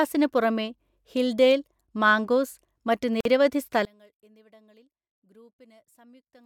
പുറമേ Hildale, Mancos, മറ്റ് നിരവധി സ്ഥലങ്ങൾ എന്നിവിടങ്ങളിൽ ഗ്രൂപ്പിന് സംയുക്തങ്ങളുണ്ട്.